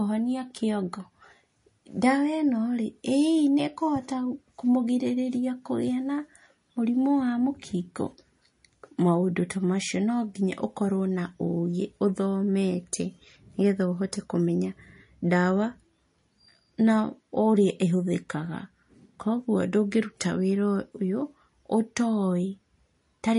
kũhonia kĩongo. Ndawa ĩno rĩ, ĩ hihi nĩkũhota kũmũgirĩrĩria kũgĩa na mũrimũ wa mũkingo? Maũndũ tamacio nonginya ũkorwo na ũgĩ ũthomete, nĩgetha ũhote kũmenya ndawa na ũrĩa ĩhũthĩkaga, koguo ndũngĩruta wĩra ũyũ, ũtoĩ